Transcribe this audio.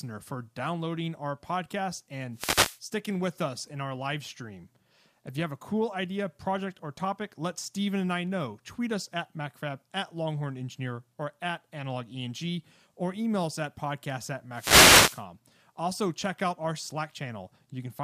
for downloading our podcast and sticking with us in our live stream. If you have a cool idea, project, or topic, let Stephen and I know. Tweet us at MacroFab, at Longhorn Engineer, or at AnalogENG, or email us at podcast at MacroFab.com. Also, check out our Slack channel. You can